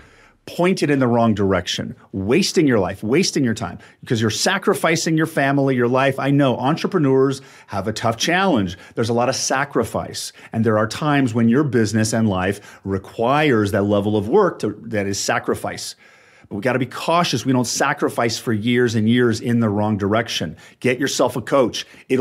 pointed in the wrong direction, wasting your life, wasting your time, because you're sacrificing your family, your life. I know entrepreneurs have a tough challenge. There's a lot of sacrifice. And there are times when your business and life requires that level of work to, that is sacrifice. But we got to be cautious. We don't sacrifice for years and years in the wrong direction. Get yourself a coach, it'll